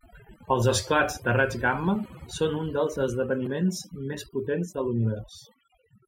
Els esclats de raigs gamma són un dels esdeveniments més potents de l'univers.